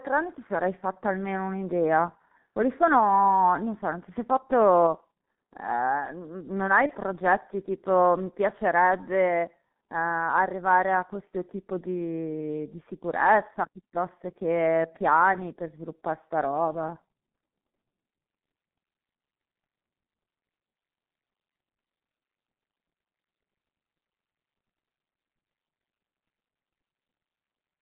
tre anni ti sarai fatta almeno un'idea. Quali sono, non so, non ti sei fatto, eh, non hai progetti tipo mi piacerebbe eh, arrivare a questo tipo di, di sicurezza piuttosto che piani per sviluppare sta roba?